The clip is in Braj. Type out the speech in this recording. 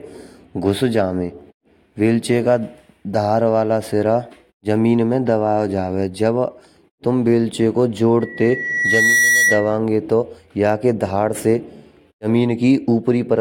घुस जमे। बेलचे का धारवाला शिरा जमीन मा दबाया जावे जब तुम बेलचे को जोड़ते जमीन मा दबांगो तो ताके धड़ से जमीन की ऊपरी